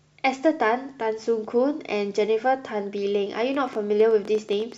Esther Tan Tan Soo Khoon and Jennifer Tan Bee Leng are you not familiar with these names